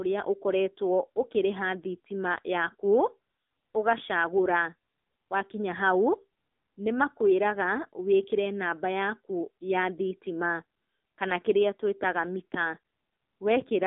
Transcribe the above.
ũrĩa ũkoretwo ũkĩrĩha thitima yakũ ũgacagũra wakĩnya haũ nĩmakwĩraga wĩkĩre namba yakũ ya thitima, kana kĩrĩa twĩtaga mita, wĩkĩra